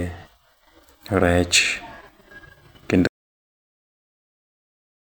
rech kendo